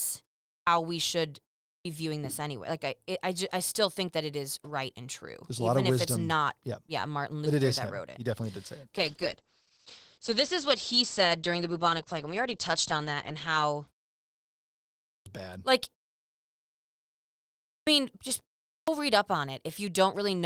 it's how we should be viewing this anyway. Like I, it, I, ju- I still think that it is right and true. There's a lot even of wisdom. if it's not, yeah, yeah, Martin Luther that him. wrote it. He definitely did say it. Okay, good. So this is what he said during the bubonic plague, and we already touched on that and how was bad. Like, mean, just go read up on it if you don't really know